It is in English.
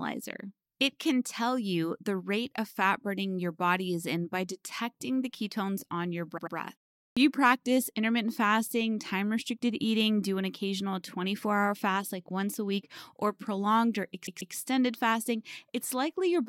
analyzer. It can tell you the rate of fat burning your body is in by detecting the ketones on your breath. you practice intermittent fasting, time restricted eating, do an occasional 24 hour fast like once a week, or prolonged or extended fasting, it's likely your